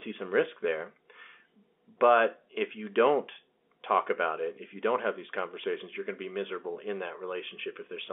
see some risk there, but if you don't talk about it, if you don't have these conversations, you're going to be miserable in that relationship if there's